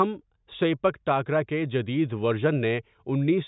sepak takraw کے جدید version نے انیس